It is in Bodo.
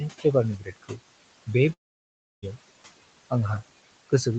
फ्लेभारनि ब्रेडखौ बे नुयैआव आंहा गोसोखौ